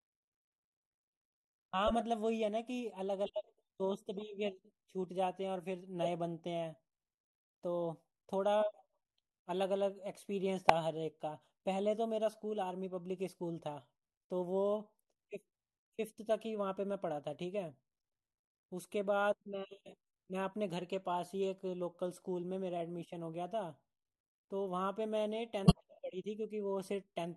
हाँ मतलब वही है ना कि अलग अलग दोस्त भी फिर छूट जाते हैं और फिर नए बनते हैं तो थोड़ा अलग अलग एक्सपीरियंस था हर एक का पहले तो मेरा स्कूल आर्मी पब्लिक स्कूल था तो वो फिफ्थ तक ही वहाँ पे मैं पढ़ा था ठीक है उसके बाद मैं मैं अपने घर के पास ही एक लोकल स्कूल में मेरा एडमिशन हो गया था तो वहाँ पे मैंने टेंथ तक पढ़ी थी क्योंकि वो सिर्फ टेंथ